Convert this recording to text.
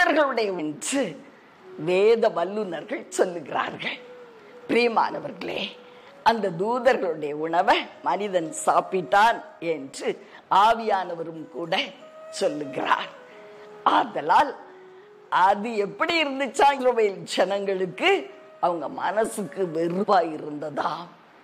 தூதர்களுடைய என்று வேத வல்லுநர்கள் சொல்லுகிறார்கள் பிரியமானவர்களே அந்த தூதர்களுடைய உணவை மனிதன் சாப்பிட்டான் என்று ஆவியானவரும் கூட சொல்லுகிறார் ஆதலால் அது எப்படி இருந்துச்சா இஸ்ரோவேல் ஜனங்களுக்கு அவங்க மனசுக்கு வெறுப்பா இருந்ததா